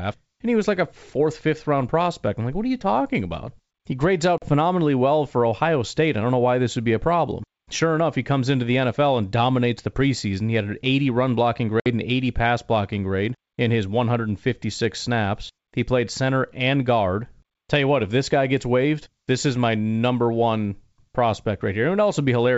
and he was like a fourth, fifth round prospect. I'm like, what are you talking about? He grades out phenomenally well for Ohio State. I don't know why this would be a problem. Sure enough, he comes into the NFL and dominates the preseason. He had an 80 run blocking grade and 80 pass blocking grade in his 156 snaps. He played center and guard. Tell you what, if this guy gets waived, this is my number one prospect right here. It would also be hilarious